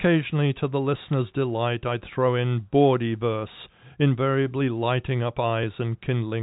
Occasionally, to the listener's delight, I'd throw in bawdy verse, invariably lighting up eyes and kindling